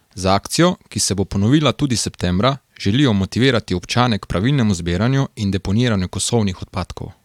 Z akcijo, ki se bo ponovila tudi septembra, želijo motivirati občane k pravilnemu zbiranju in deponiranju kosovnih odpadkov.